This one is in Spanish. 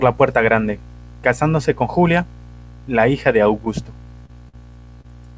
la puerta grande: casándose con Julia, la hija de Augusto.